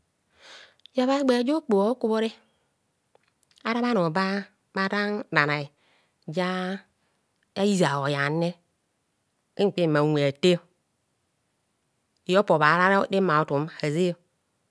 Ibhabha egbe ja okpoho okubho re ara bhana babhatan bhanai ja izah oyane kwen kwen ma unwe ate a opobha ara rema otum aze